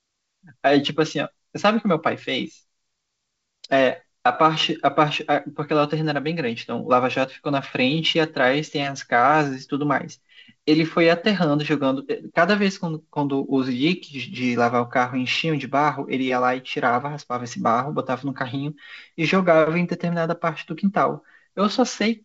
Aí, tipo assim, ó, sabe o que meu pai fez? É, a parte, a parte, a- porque lá o terreno era bem grande, então o Lava Jato ficou na frente e atrás tem as casas e tudo mais. Ele foi aterrando, jogando. eh, Cada vez quando, quando os diques de lavar o carro enchiam de barro, ele ia lá e tirava, raspava esse barro, botava no carrinho e jogava em determinada parte do quintal. Eu só sei